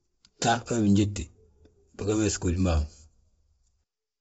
gta we binjédte biga mes ghόdim bàa ma.